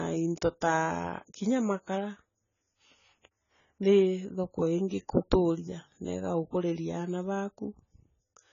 intoi ta kinya makara ni thoka ingiguturia na igagukuriria aana baaku